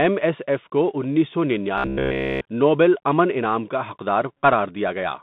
M S F کو۱۹۹۹ میں Nobel امن انعام کا حقدار قرار دیا گیا.